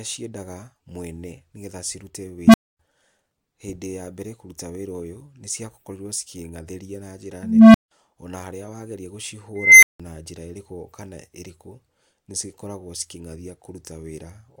ciendaga mwene, nĩgetha cirute wĩra. Hindĩ ya mbere kũruta wĩra ũyũ, nĩciakorirwo cikĩng'athĩria na njĩra ona harĩa wageria gũcihũra na njĩra ĩrĩkũ kana ĩrĩkũ, nĩcikoragwo cikĩng'athia kũruta wĩra